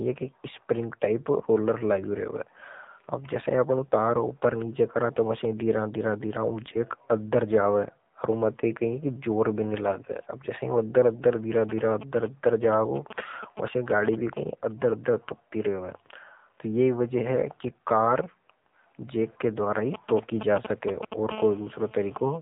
ये की spring type roller लागी रेवे अब जैसे ही अपने तारे ऊपर नीचे करा तो वैसे ही दीरा दीरा दीरा उन जेक अधर जाओ है और उमें अत्री कई हे। या ही वजह हे की कार जैक के द्वारा ही टोकी जा सके ओर कोई दूसरों तरीकों